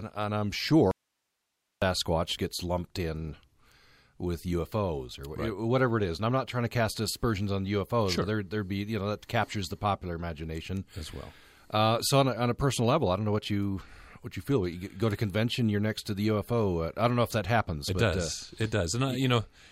and, and I'm sure Sasquatch gets lumped in with UFOs or right. whatever it is. And I'm not trying to cast aspersions on UFOs, sure. but there there be you know that captures the popular imagination as well. Uh, so on a, on a personal level, I don't know what you what you feel. You go to convention, you're next to the UFO. Uh, I don't know if that happens. It but, uh, does. Uh, it does. And I, you know,